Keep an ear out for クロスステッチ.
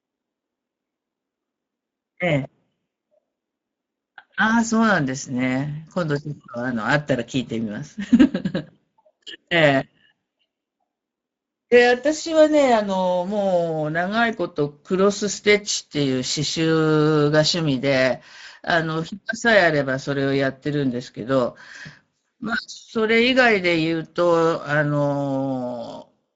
ええ。ああ、そうなんですね。今度ちょっと、あの、あったら聞いてみます。ええ。で、私はね、あの、もう、長いこと、クロスステッチっていう刺繍が趣味で、あの、暇さえあればそれをやってるんですけど、まあ、それ以外で言うと、あの